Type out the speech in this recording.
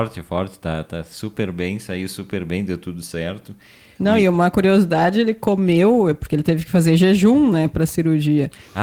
forte, tá, tá super bem, saiu super bem, deu tudo certo. Não, e... e uma curiosidade, ele comeu, é porque ele teve que fazer jejum, né, pra cirurgia.